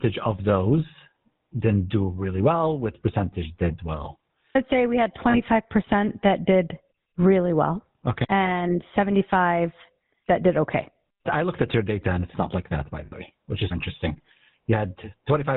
of those didn't do really well? What percentage did well? I'd say we had 25% that did really well. Okay. And 75 that did okay. I looked at your data and it's not like that, by the way, which is interesting. You had